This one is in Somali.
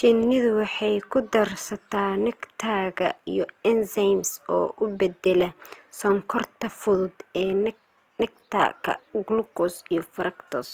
Shinnidu waxay ku darsataa nectar-ka iyo enzymes oo u beddela sonkorta fudud ee nectar-ka glucose iyo fructose.